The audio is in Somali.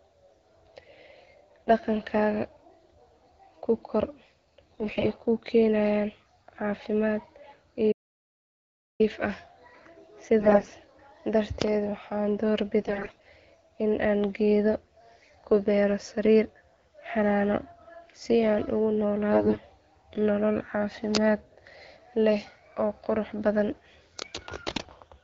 dhaqankaaga ku koro waxay kuu keenayaan caafimaad iyo nadiif ah sidaas darteed waxaan door bidaa in aan geedo ku beero sariir xanaano si aan ugu noolaado nolol caafimaad leh oo qurux badan.